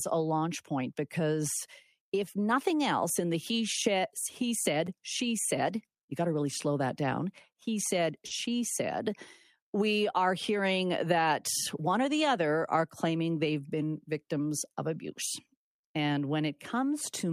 a launch point because if nothing else in the he, she, he said, she said, you got to really slow that down. He said, she said, we are hearing that one or the other are claiming they've been victims of abuse. And when it comes to